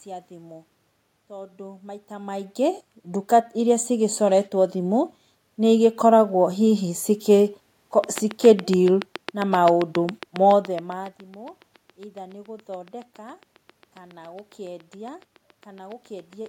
cia thimũ tondũ maita maingĩ nduka ĩrĩa cigĩcoretwo thimũ nĩ ĩgĩkoragwo hihi cikĩndiru na maũndũ mothe mathimũ, ĩitha nĩ gũthondeka kana gũkĩendia